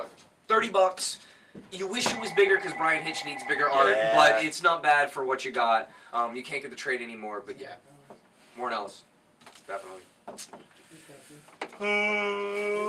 thirty bucks you wish it was bigger because Bryan Hitch needs bigger art, yeah. but it's not bad for what you got. Um, you can't get the trade anymore, but yeah, Warren definitely. Uh,